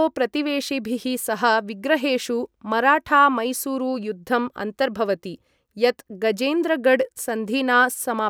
प्रतिवेशिभिः सह विग्रहेषु मराठा मैसूरु युद्धम् अन्तर्भवति, यत् गजेन्द्रगढ सन्धिना समाप्तम्।